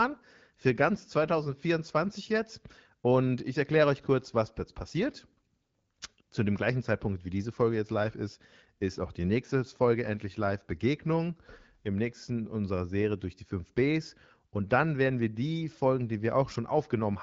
für ganz 2024 jetzt und ich erkläre euch kurz, was jetzt passiert zu dem gleichen Zeitpunkt, wie diese Folge jetzt live ist, ist auch die nächste Folge endlich live Begegnung. Im nächsten unserer Serie durch die 5Bs. Und dann werden wir die Folgen, die wir auch schon aufgenommen